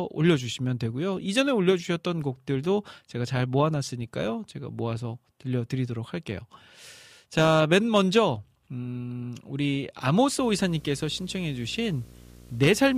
올려주시면 되고요. 이전에 올려주셨던 곡들도 제가 잘 모아놨으니까요. 제가 모아서 들려드리도록 할게요. 자, 맨 먼저, 음, 우리 아모스 오이사님께서 신청해 주신 내 삶의